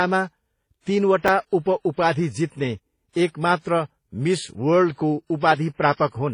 तिनवटा उप उपाधि जित्ने एक मात्र मिस वर्ल्डको उपाधि प्रापक हुन्।